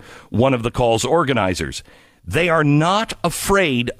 one of the call's organizers. They are not afraid